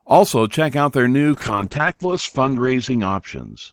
Also, check out their new contactless fundraising options.